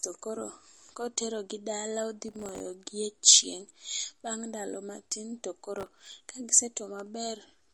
koro kotero gi dala odhi moyo gi e chieng' . Bang ndalo matin to koro ka gisetuo maber